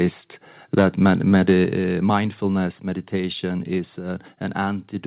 that med med uh, mindfulness meditation is uh, an antidote